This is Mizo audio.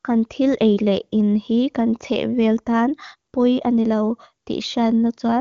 Kanthil eile inhi kan tse viltan pui anilaw disan na dwan